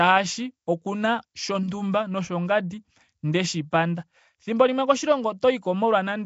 shaashi okuna shontumba noshongandi ndeshi panda. Thimbo koshilongo otoyi ko molwa nando